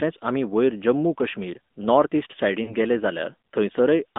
तशेंच आमी वयर जम्मू कश्मीर, नॉर्थ इस्ट सायडीन गेले जाल्यार थंयसरय